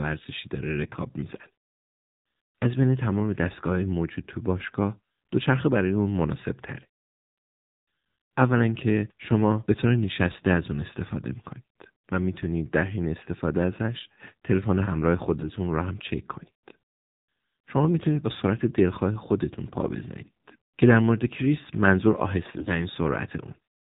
ورزشی داره رکاب میزنه از بین تمام دستگاه موجود تو باشگاه دوچرخه برای اون مناسب تره اولا که شما به طور نشسته از اون استفاده میکنید و میتونید در حین استفاده ازش تلفن همراه خودتون را هم چک کنید. شما میتونید با سرعت دلخواه خودتون پا بزنید که در مورد کریس منظور آهسته ترین سرعت اون.